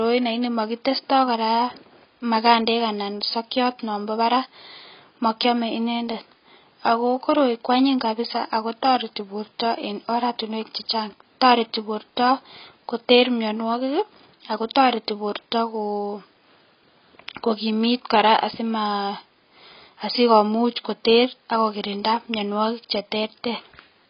koroi lakini[cs[ mokitesto majabdej anan kosokiot nombo barak mokiome inendet , ako koroi kwanyin kabisa ako toreti borto en oratinwek chechang , toreti borto koter mionuokik ii akotoreti borto kokimit koraa asikomuch koter ak kokirinda mionuokik cheterter.